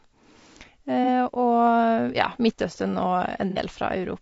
Og, ja, Midtøsten, og en del fra Europa,